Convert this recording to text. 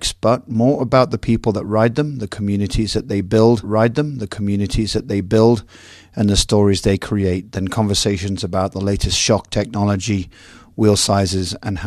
but more about the people that ride them, the communities that they build, and the stories they create than conversations about the latest shock technology, wheel sizes, and how